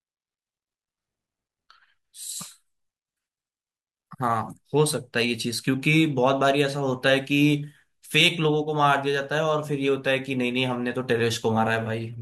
हाँ हो सकता है ये चीज क्योंकि बहुत बारी ऐसा होता है कि फेक लोगों को मार दिया जाता है और फिर ये होता है कि नहीं नहीं हमने तो टेररिस्ट को मारा है भाई हम